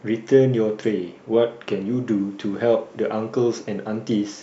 return your tray what can you do to help the uncles and aunties